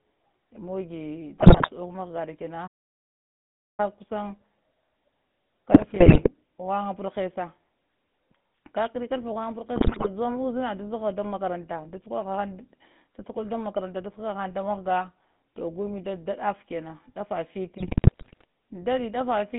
moggi tahasudoko mah gadda knena har kussang karfe ghunga ɓaɗɗ hessaha kakadi karfe ghunga ɓaɗɗ hessaha kajuwa uzenada sukuha an makaranta da sukuhang da mahga toh gummi da da'ah daffa fittihi kenan dadadi daffa